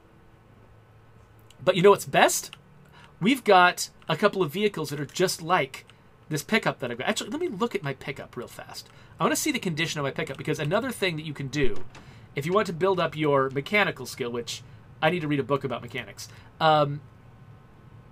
But you know what's best? We've got a couple of vehicles that are just like this pickup that I've got. Actually, let me look at my pickup real fast. I want to see the condition of my pickup because another thing that you can do, if you want to build up your mechanical skill, which I need to read a book about mechanics. Um,